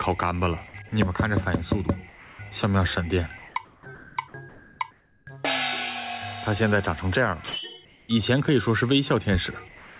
烤干巴了。你们看这反应速度，像不像闪电？他现在长成这样了，以前可以说是微笑天使，